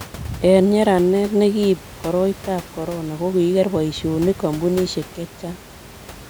eng' nyeranet ne kiibi koroitab korono kokiker boisionik kampunisiek che chang'